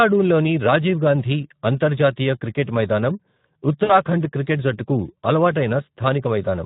డెహ్రాడూన్లోని రాజీవ్ గాంధీ అంతర్జాతీయ క్రికెట్ మైదానం ఉత్తరాఖండ్ క్రికెట్ జట్టుకు అలవాటైన స్థానిక మైదానం.